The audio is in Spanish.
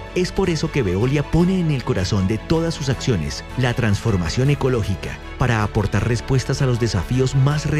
Es por eso que Veolia pone en el corazón de todas sus acciones la transformación ecológica para aportar respuestas a los desafíos más